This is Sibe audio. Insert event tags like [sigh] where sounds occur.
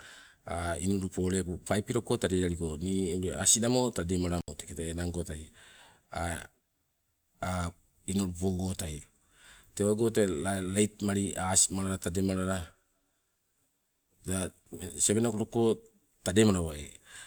[hesitation] inulupo paip kilok ko tadealiko, nii ule asinamo tedemalamo teketai enang go tai [hesitation] inulupo go tai. Tewago tete late mali asimalala tademalala seven o klok go tademalawai,